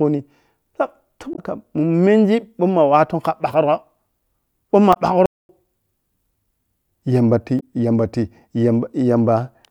khuni-toh! Sabodahaka munmengi ɓou ma wattun cha ɓagkhro ɓou ma bayrou yamba tii-yamba tii-yamba tii-yamba tii-yamba-yamba